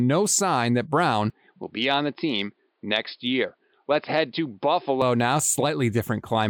no sign that Brown will be on the team next year. Let's head to Buffalo now, slightly different climate